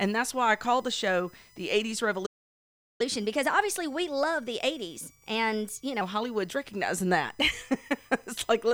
And that's why I call the show the 80s Revolution because obviously we love the 80s and you know hollywood's recognizing that it's like